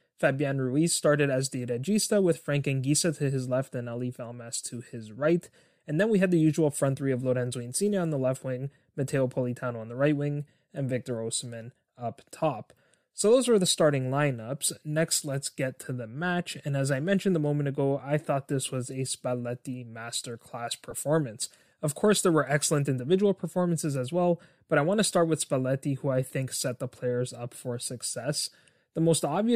Fabian Ruiz started as the regista with Frank Anguissa to his left and Eljif Elmas to his right. And then we had the usual front three of Lorenzo Insigne on the left wing, Matteo Politano on the right wing, and Victor Osimhen up top. So those were the starting lineups. Next, let's get to the match. And as I mentioned a moment ago, I thought this was a Spalletti masterclass performance. Of course, there were excellent individual performances as well, but I want to start with Spalletti, who I think set the players up for success. The most obvious